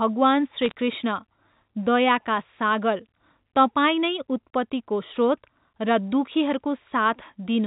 भगवान श्रीकृष्ण, दयाका सागर, तपाईँ नै उत्पतिको स्रोत र दुखीहरूको साथ